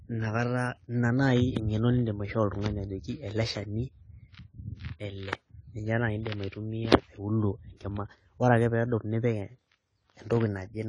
inakata ina nai eng'eno nidim aishoo oltung'ani ajoki ele shani ele. Ninye nai idim aitumia aiulo enkima. Ore ake pedup nipik entoki naje